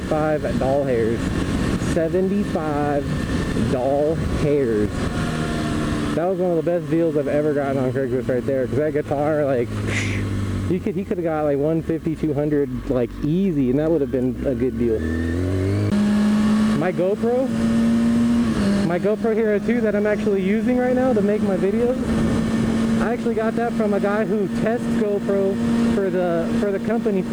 doll hairs. 75 doll hairs that was one of the best deals I've ever gotten on Craigslist right there. Cause that guitar, like, you could he could have got like 150, 200, like easy, and that would have been a good deal. My GoPro, my GoPro Hero 2 that I'm actually using right now to make my videos, I actually got that from a guy who tests GoPro for the for the company for